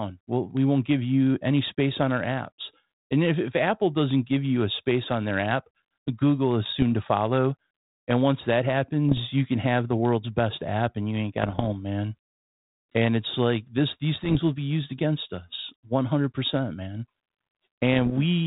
We'll, we won't give you any space on our apps." And if, if Apple doesn't give you a space on their app, Google is soon to follow. And once that happens, you can have the world's best app, and you ain't got a home, man and it's like this these things will be used against us 100% man and we